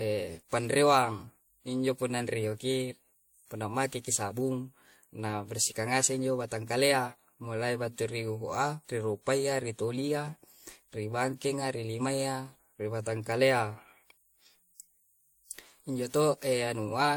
panrioang. Injo punna nrioki, punna mmake ki sabung, na bersihkang ngase injo batang kalea, mulai battu ri uhu'a, ri rupayya, ri tolia, ri bangkenga, ri limayya, ri batang kalea. Injo to' eanua,